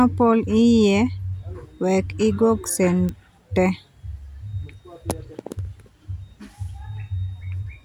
pol iye wek igwok cente.